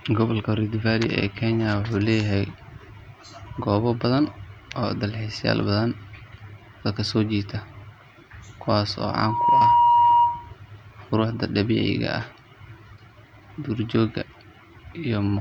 Gobolka Rift Valley ee Kenya wuxuu leeyahay goobo badan oo dalxiisayaal badan soo jiita, kuwaas oo caan ku ah quruxda dabiiciga ah, duurjoogta, iyo